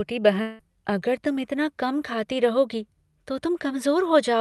बहन, अगर तुम इतना कम खाती रहोगी तो तुम कमजोर हो